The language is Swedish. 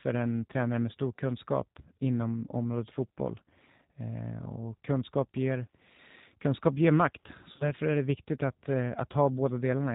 för en tränare med stor kunskap inom området fotboll. Eh, och kunskap ger, kunskap ger makt, så därför är det viktigt att, eh, att ha båda delarna.